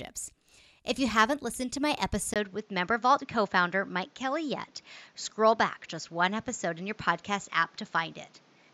If you haven't listened to my episode with Member Vault co founder Mike Kelly yet, scroll back just one episode in your podcast app to find it.